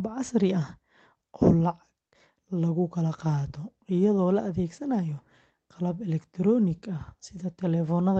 casri ah oo lacag lagu kala qaato iyadoo la adeegsanayo qalabka elektaroonigga ah sida telefoonada